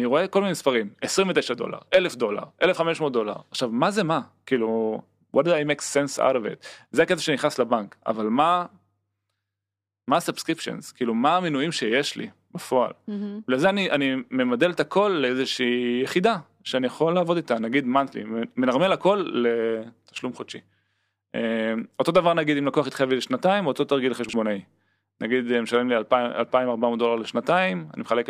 רואה כל מיני ספרים 29 דולר, 1,000 דולר, 1,500 דולר, עכשיו מה זה מה? כאילו, what did I make sense out of it? זה הכסף שנכנס לבנק, אבל מה, מה הסאבסקריפשנס? כאילו, מה המינויים שיש לי בפועל? Mm-hmm. לזה אני, אני ממדל את הכל לאיזושהי יחידה שאני יכול לעבוד איתה, נגיד monthly, מנרמל הכל לתשלום חודשי. אה, אותו דבר נגיד אם לקוח התחייב לי לשנתיים, אותו תרגיל חשבונאי. נגיד משלם לי 2,400 דולר לשנתיים, אני מחלק